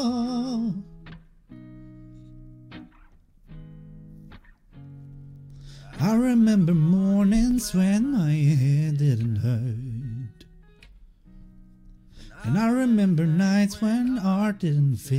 Oh. I remember mornings when my head didn't hurt. And I remember nights when art didn't feel